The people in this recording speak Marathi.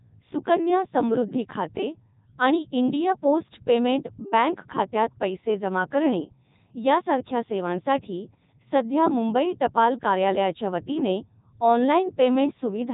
सुकन्या समृध्दी खाते आणि इंडिया पोस्ट पेमेंट बँक खात्यात पैसे जमा करणे यासारख्या सेवांसाठी सध्या मुंबई टपाल कार्यालयाच्या वतीने ऑनलाईन पेमेंट सुविधा